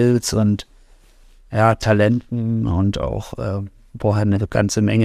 Skills und ja, Talenten und auch äh, boah, eine ganze Menge